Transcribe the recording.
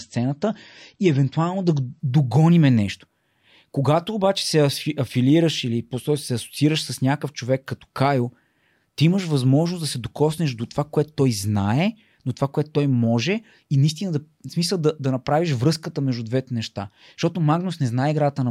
сцената и евентуално да догониме нещо. Когато обаче се афилираш или просто се асоциираш с някакъв човек като Кайо, ти имаш възможност да се докоснеш до това, което той знае, до това, което той може и наистина да, в смисъл да, да направиш връзката между двете неща. Защото Магнус не знае играта на